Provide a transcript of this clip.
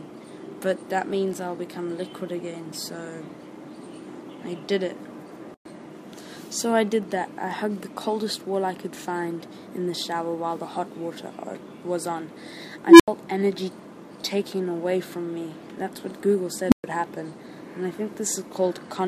But that means I'll become liquid again, so I did it. So I did that. I hugged the coldest wall I could find in the shower while the hot water uh, was on. felt energy taken away from me. That's what Google said would happen and I think this is called